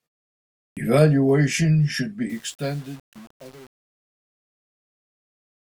Evaluation should be extended to other datasets.